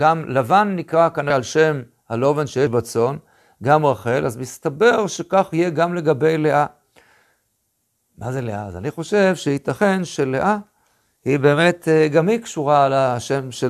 לבן נקרא כנראה על שם הלובן שיש בצאן, גם רחל, אז מסתבר שכך יהיה גם לגבי לאה. מה זה לאה? אז אני חושב שייתכן שלאה היא באמת, אה, גם היא קשורה לשם של